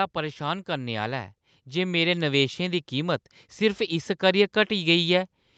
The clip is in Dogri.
परेशान करने आह्‌ला ऐ जे मेरे नवेशें दी कीमत सिर्फ इस करियै घटी गेई ऐ